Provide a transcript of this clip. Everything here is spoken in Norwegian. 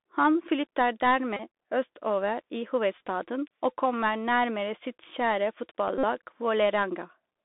Han flytter dermed østover i hovedstaden, og kommer nærmere sitt kjære fotballag Vålerenga.